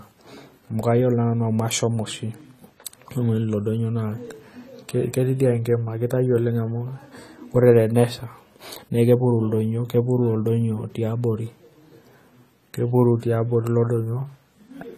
amu kayiolo amu ashomo oshi amu ketii aoa enkima amu ore pesha na kepuru oldonyio abori kepuru tiabori